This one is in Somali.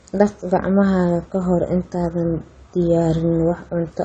Dhaq gacmahaaga ka hor intaadan diyaarin wax cunto